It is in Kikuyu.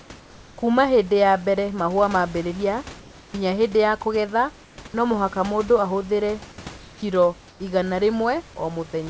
Kuuma hĩndĩ ya mbere mahũa mambĩrĩria nginya hĩndĩ ya kũgetha, no mũhaka mũndũ ahũthĩre kiro igana rĩmwe o mũthenya